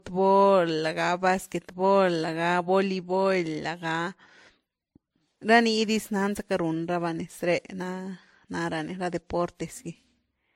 futbol, laga básquet bol, laga boleibol, laga, ra nii diz nanzacka run raba nez re, na –na ra ni ra deportes gy.